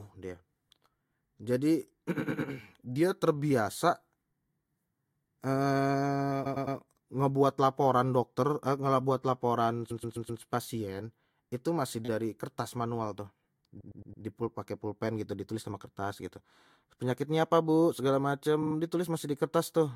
dia jadi dia terbiasa ngebuat laporan dokter eh ngebuat laporan pasien itu masih dari kertas manual tuh, pakai pulpen gitu ditulis ama kertas gitu penyakitnya apa bu, segala macam ditulis masih di kertas tuh